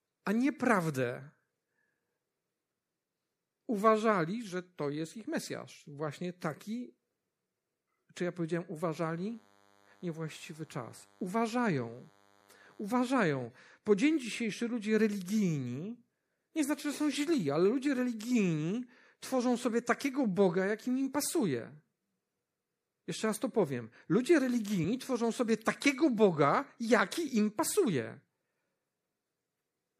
a nie prawdę, uważali, że to jest ich Mesjasz. Właśnie taki, czy ja powiedziałem uważali? Niewłaściwy czas. Uważają. Uważają. Po dzień dzisiejszy ludzie religijni, nie znaczy, że są źli, ale ludzie religijni tworzą sobie takiego Boga, jakim im pasuje. Jeszcze raz to powiem. Ludzie religijni tworzą sobie takiego Boga, jaki im pasuje.